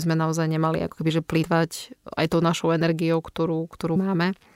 sme naozaj nemali ako keby, že plýtvať aj tou našou energiou, ktorú, ktorú máme.